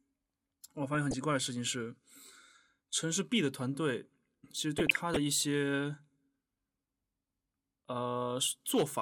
我发现很奇怪的事情是，城市 B 的团队其实对他的一些呃做